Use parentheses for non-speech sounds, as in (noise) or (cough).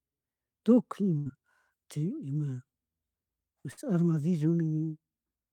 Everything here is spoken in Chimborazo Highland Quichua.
tuky ima (noise) chay ima aramadillo nin,